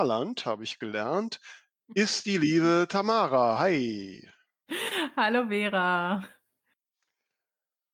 Saarland, habe ich gelernt, ist die liebe Tamara. Hi. Hallo Vera.